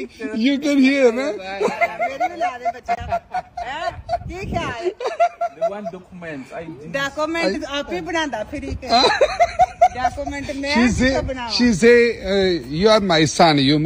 you can hear ਨਾ ਮੇਰੀ ਵੀ ਲਾ ਦੇ ਬੱਚਾ ਹੈ ਕੀ ਖਿਆਲ ਦੇ ਵਨ ਡਾਕੂਮੈਂਟਸ ਆਈ ਡਾਕੂਮੈਂਟ ਆਪੇ ਬਣਾਉਂਦਾ ਫਰੀ ਕੇ document she say, she say uh, you are my son you